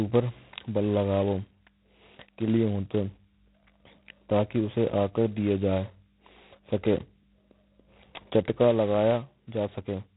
par bal lgane ke lie hoat hay. Taki usee akar diya ja ske. Chatka lgaya ja skel